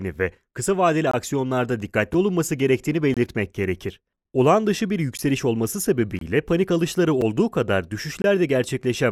ve kısa vadeli aksiyonlarda dikkatli olunması gerektiğini belirtmek gerekir. Olağan dışı bir yükseliş olması sebebiyle panik alışları olduğu kadar düşüşlerde gerçekleşen